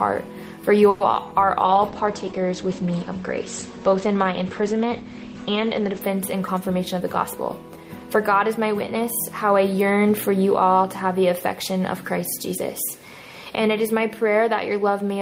heart, for you are all partakers with me of grace, both in my imprisonment and in the defense and confirmation of the gospel. For God is my witness, how I yearn for you all to have the affection of Christ Jesus. And it is my prayer that your love may